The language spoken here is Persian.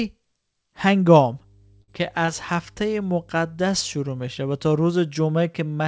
هنگام که از هفته مقدس شروع میشه و تا روز جمعه که